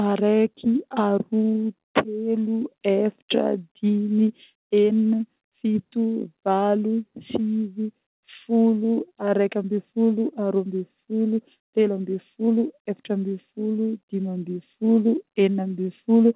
Araiky, aroa, telo, efatra, dimy, enigna, fito, valo, sivy, folo, araiky ambifolo, aroa ambofolo, telo ambifolo, efatra ambifolo, dimy ambifolo, enigna ambifolo,